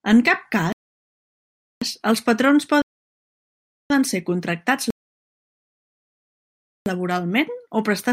En cap cas els patrons poden ser contractats laboralment o prestar